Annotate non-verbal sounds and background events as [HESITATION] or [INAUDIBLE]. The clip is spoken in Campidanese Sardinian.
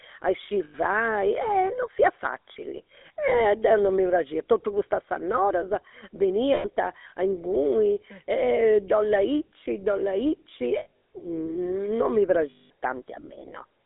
a sciri fai. [HESITATION] non fia facili. Eh deu non mi praxiat, totus custas sennoras beniant inguni, e dd'ollu aici dd'ollu aici, non mi praxiat tanti a mei, no